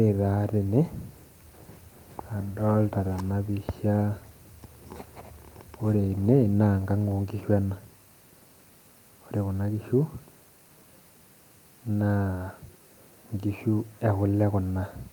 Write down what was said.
taa ene, adolta tenapisha ore ene nenkang' onkishu ena. Ore kuna kishu, naa inkishu ekule kuna.